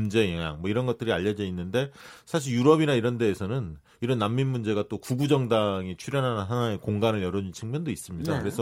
범죄 영향 뭐 이런 것들이 알려져 있는데 사실 유럽이나 이런 데에서는 이런 난민 문제가 또 구구 정당이 출연하는 하나의 공간을 열어준 측면도 있습니다. 네. 그래서